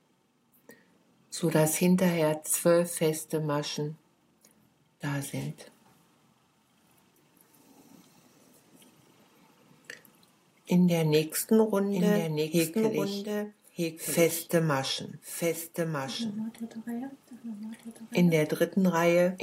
sodass hinterher zwölf feste Maschen da sind. In der nächsten Runde häkel ich feste Maschen. In der dritten Reihe